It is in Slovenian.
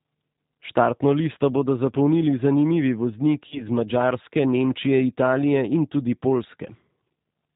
Štartno listo bodo zapolnili zanimivi vozniki iz Madžarske, Nemčije, Italije in tudi Poljske.